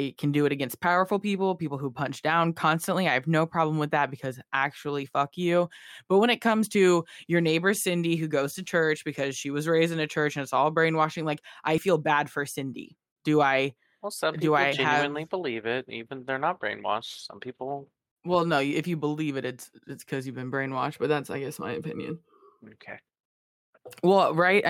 can do it against powerful people, people who punch down constantly. I have no problem with that because actually, fuck you. But when it comes to your neighbor, Cindy, who goes to church because she was raised in a church and it's all brainwashing, like I feel bad for Cindy. Do I? Well, some people do I genuinely have... believe it. Even they're not brainwashed. Some people. Well, no. If you believe it, it's it's because you've been brainwashed. But that's, I guess, my opinion. Okay. Well, right. I